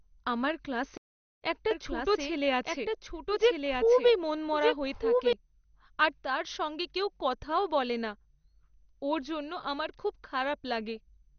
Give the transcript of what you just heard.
আমার ক্লাসে একটা ছোট ছেলে আছে যে খুবই মনমরা হয়ে থাকে আর তার সঙ্গে কেউ কথাও বলে না। ওর জন্য আমার খুব খারাপ লাগে।